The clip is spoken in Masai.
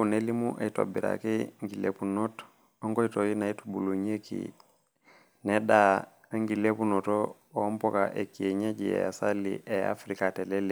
nelimu aitobiraki enkilepunoto oonkoitoi naitubulunyieki nedaa wenkilepunoto oo mpuka ekienyeji easili eafrika teleleki.